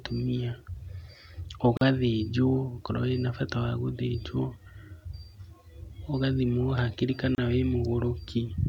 kamũtumia. Ũgathĩnjwo okorwo wĩna bata wa gũthĩnjwo. Ũgathimwo hakiri kana wĩmũgũrũki.